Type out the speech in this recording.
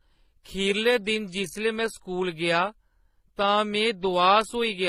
खीरले दिन जिसलै में स्कूल गेआ तां में दुआस होई